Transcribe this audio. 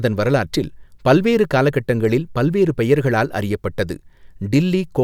அதன் வரலாற்றில் பல்வேறு காலகட்டங்களில் பல்வேறு பெயர்களால் அறியப்பட்டது, டில்லி